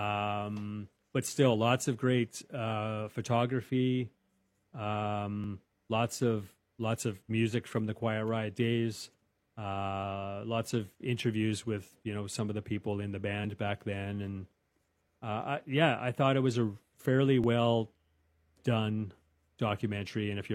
Yeah. Um, but still, lots of great uh, photography. Um, lots of lots of music from the Quiet Riot days. Uh, lots of interviews with you know some of the people in the band back then, and uh, I, yeah, I thought it was a fairly well done documentary. And if you're